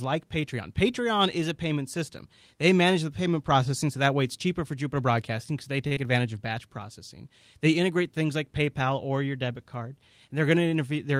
like Patreon. Patreon is a payment system. They manage the payment processing so that way it's cheaper for Jupiter Broadcasting because they take advantage of batch processing. They integrate things like PayPal or your debit card. And they're going to interview. They're